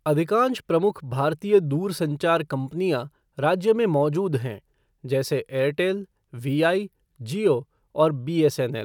अधिकांश प्रमुख भारतीय दूरसंचार कंपनियाँ राज्य में मौजूद हैं, जैसे एयरटेल, वी आई , जियो और बीएसएनएल